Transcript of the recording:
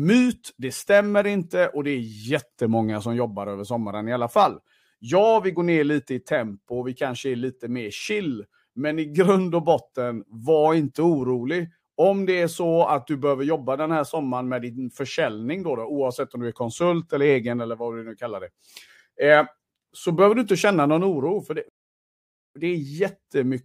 myt, det stämmer inte och det är jättemånga som jobbar över sommaren i alla fall. Ja, vi går ner lite i tempo och vi kanske är lite mer chill, men i grund och botten, var inte orolig. Om det är så att du behöver jobba den här sommaren med din försäljning, då, då oavsett om du är konsult eller egen eller vad du nu kallar det, eh, så behöver du inte känna någon oro, för det, det är jättemycket